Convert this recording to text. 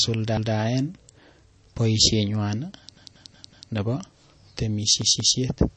asigosuldaen boishenywaan nebo temisyeet,